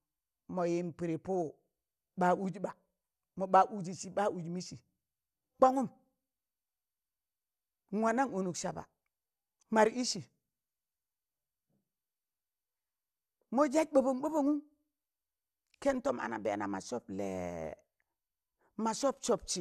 mọ yịm pịdị pụwụ ɓa ụzị, ba mọ ɓa ụzị sịɓa ụz mịsị kọnguṃ, nwanan ọnụk saba mar ịsị mọs yas ɓọbọn ɓọbọnụm, kẹn tom anambẹẹna ma sop lẹẹ, ma sọp sọpsị